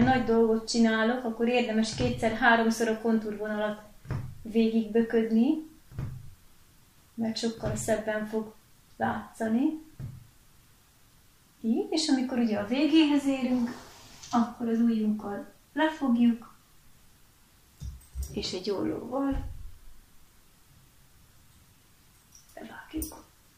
nagy dolgot csinálok, akkor érdemes kétszer-háromszor a kontúrvonalat végigböködni, mert sokkal szebben fog látszani. Így, és amikor ugye a végéhez érünk, akkor az ujjunkkal lefogjuk, és egy ollóval bevágjuk,